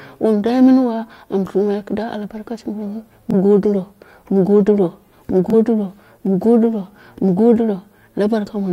won dai minwa min tumai gida albarkaci modo mi godiro, mu godiro, mu godiro mu godiro, mu godiro la barka bila